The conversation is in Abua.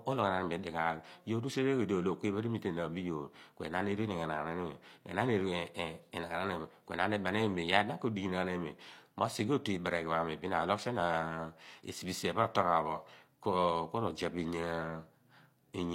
uloghonaan iyoor dighaagh mo yoor usuur eeghe dioloogh? Kuenaan eru inaghanaan imi kuenaan ri naaghaanaan imi kue naan eru ibeniimi mo iyaar di na ku dighinaan imi mo sighe otu ibeereghi pho ami aloogh sien esi pho isee pho oyuan bo ku rizeh biinya